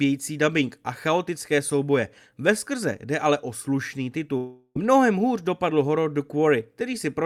chybějící dubbing a chaotické souboje. Ve skrze jde ale o slušný titul. Mnohem hůř dopadl horor The Quarry, který si